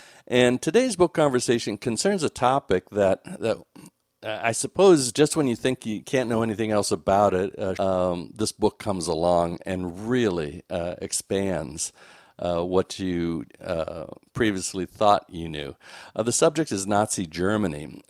And today's book conversation concerns a topic that, that uh, I suppose just when you think you can't know anything else about it, uh, um, this book comes along and really uh, expands uh, what you uh, previously thought you knew. Uh, the subject is Nazi Germany,